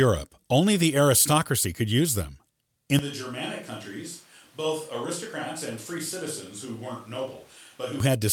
Europe, only the aristocracy could use them. In the Germanic countries, both aristocrats and free citizens who weren't noble, but who had